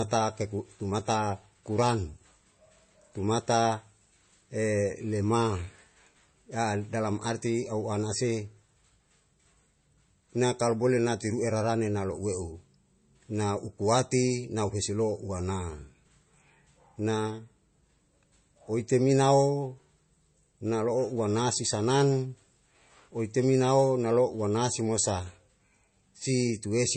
Tumata a taku tumata kuran, tumata lemah, dalam arti au ana sei na tau bole na tiru erarane na lo'ueu na ukuati na hesi lua u ana, na oi teminao na lo'o u ana si sanan oi teminao na lo uana si mosa si tuesi